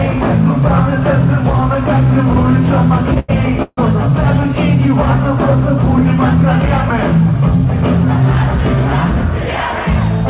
Baixa a força